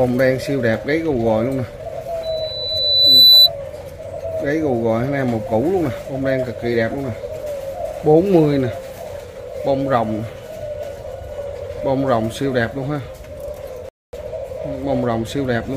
bông đen siêu đẹp gáy gù gòi luôn nè ừ. gáy gù gòi anh em một củ luôn nè bông đen cực kỳ đẹp luôn nè 40 nè bông rồng bông rồng siêu đẹp luôn ha bông rồng siêu đẹp